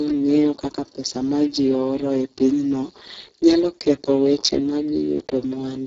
ng'eyo kaka pesa maji oro e pinyno nyalo ketho weche mag yudo mwandu